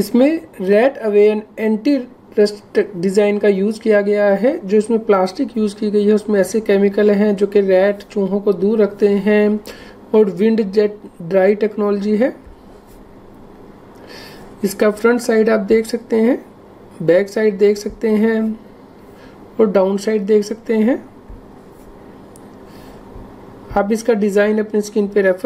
इसमें rat away anti rust design का use किया गया है जो इसमें प्लास्टिक यूज़ की गई है उसमें ऐसे केमिकल हैं जो कि रेट चूहों को दूर रखते हैं और विंड जेट ड्राई टेक्नोलॉजी है इसका फ्रंट साइड आप देख सकते हैं बैक साइड देख सकते हैं और डाउन साइड देख सकते हैं आप इसका डिज़ाइन अपने स्क्रीन पे रेफ़र